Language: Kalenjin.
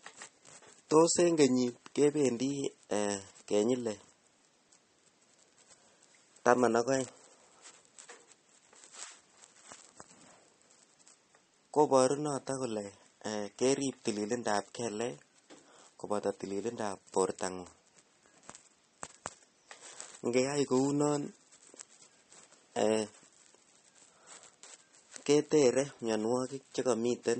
tos en kenyit kebendi kenyile taman ak aeng koboru noton kole kerib tilindap kelek koboto tilindap bortangung ingeyai kounon ketere mianwogik Che kamiten